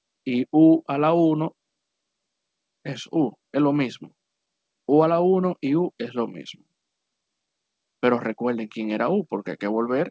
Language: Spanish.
y u a la 1 es u, es lo mismo. u a la 1 y u es lo mismo. Pero recuerden quién era u porque hay que volver